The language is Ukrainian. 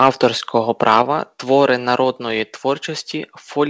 авторського права твори народної творчості,